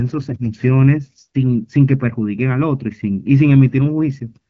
sus emociones sin, sin que perjudiquen al otro y sin, y sin emitir un juicio.